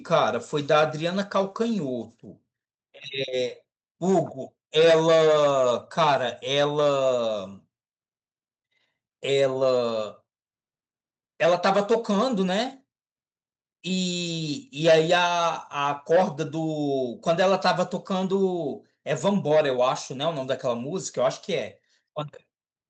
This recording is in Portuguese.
cara. Foi da Adriana Calcanhoto. É, Hugo, ela, cara, ela, ela, ela tava tocando, né? E, e aí a, a corda do, quando ela tava tocando, é Vambora, eu acho, né? O nome daquela música, eu acho que é. Quando,